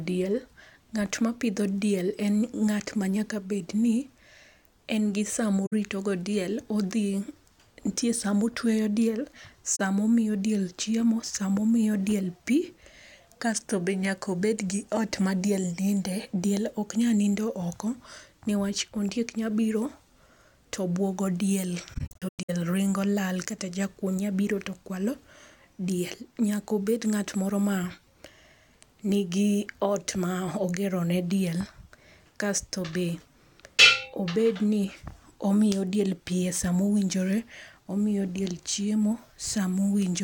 diel. Ng'at ma pidho diel en ng'at ma nyaka bedni en gi saa moritogo diel. Odhi nitie saa motwe diel, saa momiyo diel chiemo, saa momiyo diel pi, kasto be nyaka obed gi ot madiel ninde nikech ok nyal nindo oko niwach ondiek nyalo biro to buogo diel, to diel ringo lal kata jakuo nyalo biro to kwalo diel. Nyaka obed ng'at moro ma nigi ot ma ogero ne diel. Kasto be obed ni omiyo diel pi e saa ma owinjore, omiyo diel chiemo samowinjore